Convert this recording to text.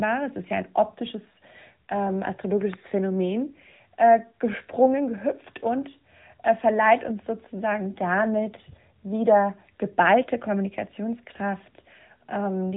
es ist ja ein optisches, ähm, astrologisches Phänomen, äh, gesprungen, gehüpft und äh, verleiht uns sozusagen damit wieder geballte Kommunikationskraft, ähm,